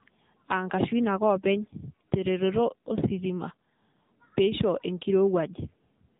aa inkashuin ake oopeny teretoto ositima pee isho enkirowuaj